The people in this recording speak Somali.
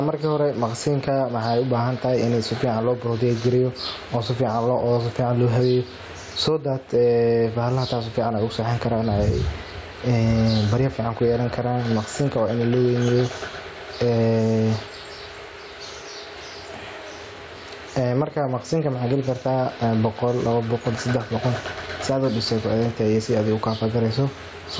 ku geli karto maqsinkaaga